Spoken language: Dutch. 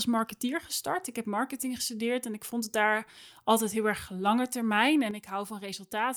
als marketeer gestart. Ik heb marketing gestudeerd en ik vond het daar altijd heel erg lange termijn. En ik hou van resultaten